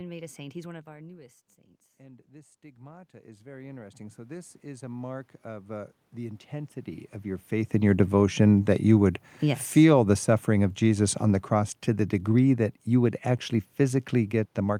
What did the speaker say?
been made a saint. He's one of our newest saints. And this stigmata is very interesting. So this is a mark of uh, the intensity of your faith and your devotion that you would yes. feel the suffering of Jesus on the cross to the degree that you would actually physically get the marks